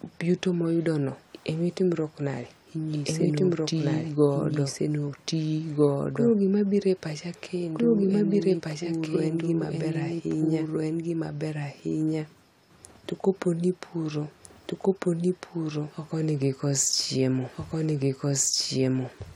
yuto moyudo no, e mitimruok nade, inyise ni oti godo. Kor gima biro e pacha kendo en ni pur en gima ber ahinya. To kopo ni ipuro to ok onego ikos chiemo.